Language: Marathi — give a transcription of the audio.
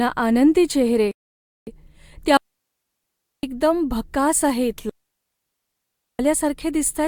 ना आनंदी चेहरे, त्यामुळे एकदम भकास आहे इथलं. बुडाल्यासारखे दिसतायत